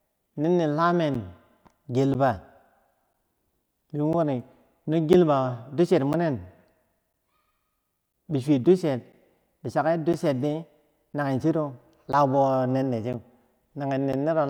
nenne lamen kelba, don wori no gelba ducher munen bichuwe, ducher munen bichakke ducher di nagen chiro laubo wo nenne cheu, nagen nennero